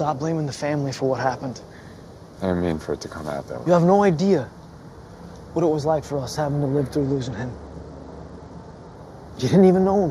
stop blaming the family for what happened. I didn't mean for it to come out that way. You have no idea what it was like for us having to live through losing him. You didn't even know him.